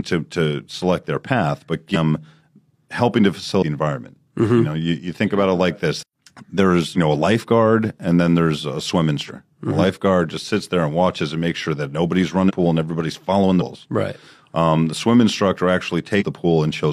to, to select their path, but them helping to facilitate the environment. Mm-hmm. You know, you, you think about it like this. There's know a lifeguard and then there's a swim instructor. Mm-hmm. lifeguard just sits there and watches and makes sure that nobody's running pool and everybody's following rules. Right. Um, the swim instructor actually takes the pool and shows